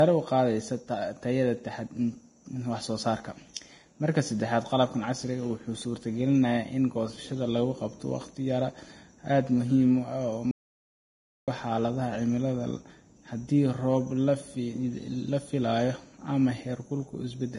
sare u qaadaysa tayada wax-soo-saarka. Marka saddexaad, qalabka casriga ah wuxuu suurtageliyaa in goosashada lagu qabto wakhti yar oo aad muhiim ugu ah xaaladaha cimilada. Haddii roob la filayo ama heerkulku is